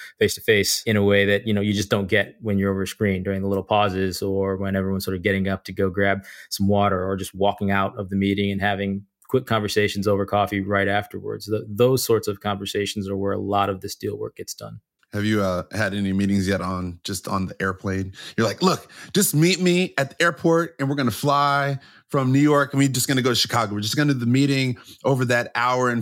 face to face in a way that you know you just don't get when you're over a screen during the little pauses or or when everyone's sort of getting up to go grab some water or just walking out of the meeting and having quick conversations over coffee right afterwards. The, those sorts of conversations are where a lot of this deal work gets done. Have you uh, had any meetings yet on just on the airplane? You're like, look, just meet me at the airport and we're going to fly from New York and we're just going to go to Chicago. We're just going to do the meeting over that hour and